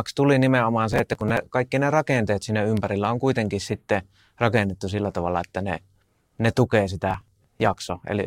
tuli nimenomaan se, että kun ne, kaikki ne rakenteet siinä ympärillä on kuitenkin sitten rakennettu sillä tavalla, että ne, ne tukee sitä jakso. Eli,